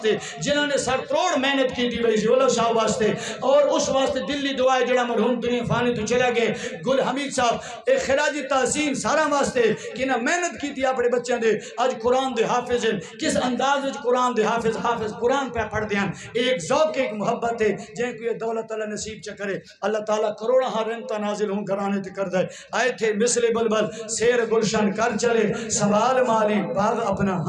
जिन्होंने सर तोड़ मेहनत की थी भाई जोलो साहब वास्ते और उस वास्ते दिल्ली दुआ है जरा मरहूम दुनिया फानी तो चला गए गुल हमीद साहब एक खराज तहसीन सारा वास्ते कि मेहनत की थी अपने बच्चों के अज कुरान दे हाफिज किस अंदाज कुरान दे हाफिज हाफिज कुरान पे पढ़ दिया एक जौक एक मोहब्बत है जैको ये दौलत अल्लाह नसीब च करे अल्लाह ताला करोड़ा हाँ रंग नाजिल हूँ घराने ते कर दे आए थे मिसले बलबल शेर गुलशन कर चले सवाल माली बाग अपना